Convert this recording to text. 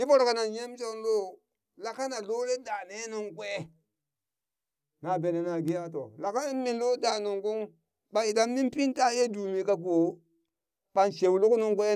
voro kanan yem sho lo lat kana lole da ne nuŋ kwe na bene na ge a to la kang ni loda nun kung ɓa idan min pin taye dumi kako ɓan sheu luk nung kwe